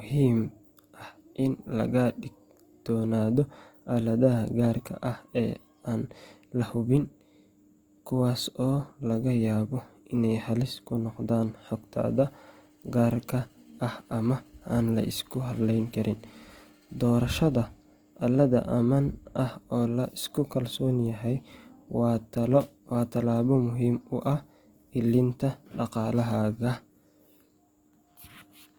muhiim ah in laga digtoonaado aaladaha gaar ah ee aan la hubin, kuwaas oo laga yaabo inay halis ku noqdaan xogtaada gaarka ah ama aan la isku halayn karin. Doorashada aalad ammaan ah oo la isku kalsoon yahay waa tallaabo muhiim u ah ilaalinta dhaqaalahaaga.